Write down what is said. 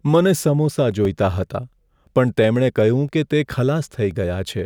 મને સમોસા જોઈતા હતા, પણ તેમણે કહ્યું કે તે ખલાસ થઇ ગયા છે.